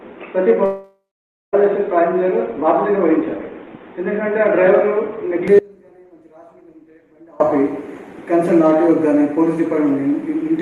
ప్రతి చేసే ప్యాసింజర్ బాధ్యతగా వహించాలి ఎందుకంటే ఆ డ్రైవర్ నెగ్లిజెన్స్ ఆపి కన్సర్న్ ఆర్టీఓ కానీ పోలీస్ డిపార్ట్మెంట్